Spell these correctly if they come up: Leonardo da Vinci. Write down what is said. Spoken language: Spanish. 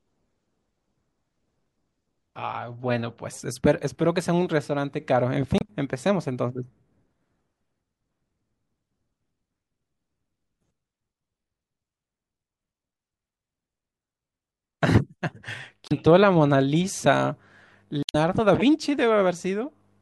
Ah, bueno, pues esper- espero que sea un restaurante caro. En fin, empecemos entonces. pintó la Mona Lisa? Leonardo da Vinci debe haber sido.